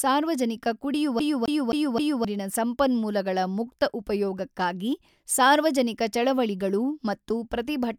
ಸಾರ್ವಜನಿಕ ಕುಡಿಯುವ ನೀರಿನ ಸಂಪನ್ಮೂಲಗಳ ಮುಕ್ತ ಉಪಯೋಗಕ್ಕಾಗಿ ಸಾರ್ವಜನಿಕ ಚಳವಳಿಗಳು ಮತ್ತು ಪ್ರತಿಭಟನಾ